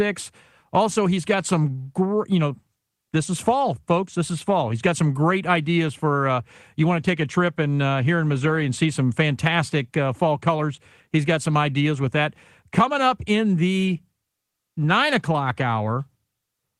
Also, he's got some, gr- you know, this is fall, folks. This is fall. He's got some great ideas for uh, you want to take a trip and uh, here in Missouri and see some fantastic uh, fall colors. He's got some ideas with that. Coming up in the nine o'clock hour,